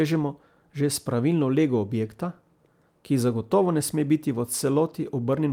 dosežemo že s pravilno lego objekta, ki zagotovo ne sme biti v celoti obrnjen